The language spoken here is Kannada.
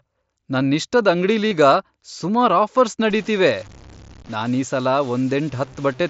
ನನ್ನಿಷ್ಟದ್ ಅಂಗ್ಡಿಲೀಗ ಸುಮಾರ್ ಆಫರ್ಸ್ ನಡೀತಿವೆ. ನಾನೀಸಲ ಒಂದೆಂಟ್ ಹತ್ತ್ ಬಟ್ಟೆ